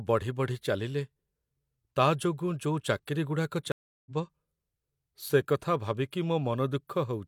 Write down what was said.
ବଢ଼ି ବଢ଼ି ଚାଲିଲେ, ତା' ଯୋଗୁଁ ଯୋଉ ଚାକିରିଗୁଡ଼ାକ ଚାଲିଯିବ, ସେକଥା ଭାବିକି ମୋ' ମନଦୁଃଖ ହଉଚି